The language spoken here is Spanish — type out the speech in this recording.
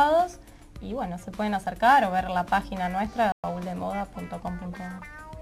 sábados. Y bueno, se pueden acercar o ver la página nuestra, baúldemoda.com.ar.